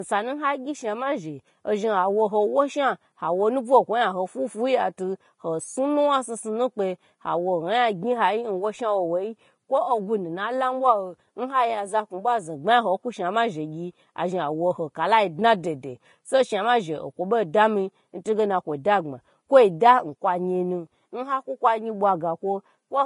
osanu hagyi shnuma zhe hozhni hawo ho wna she hawo nubwo ho fyifyi tu hosnu nuwna snusnu nukpe hawo hogye n wo shna kpe kwoi ogwu nai la n bwa wu shnuma zhe o kwo bo dami n tuge na kwo dagbma kwo da n kwa nyinu n hakwu kwa nyi bwaga kwu kwo